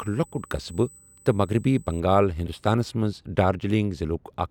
لو٘كٗٹ قسبہٕ ، تہٕ مغربی بنگال ہِندوستانس منز دارجلِنگ ضِلعٗك